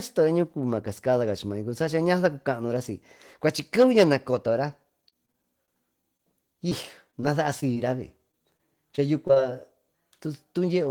sytora nucucuvi maa cascada ñuusaa ñaa sacucanura siy cuachi keve ña ns cotora iy na saa siyra cháa yucua tu dyieú